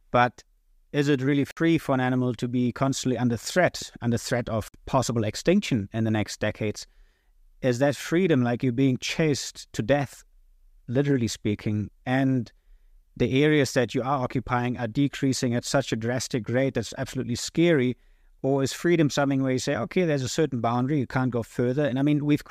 but is it really free for an animal to be constantly under threat, under threat of possible extinction in the next decades? Is that freedom like you being chased to death, literally speaking, and the areas that you are occupying are decreasing at such a drastic rate that's absolutely scary? Or is freedom something where you say, okay, there's a certain boundary, you can't go further? And I mean, we've